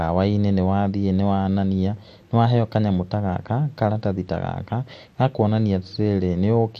mũkawa-inĩ nĩ wathĩe nĩ wonania, nĩ waheo kanyamũ ta gaka, karatathi ta gaka ga kuonania atĩ rĩrĩ nĩ